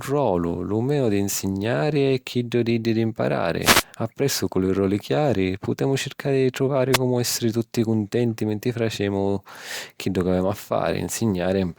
rolu: lu meu di insignari e chiddu di iddi, di imparari. Appressu, cu li roli chiari, putemu circari di truvari comu èssiri tutti cuntenti mentri facemu chiddu ca avemu a fari, insignari e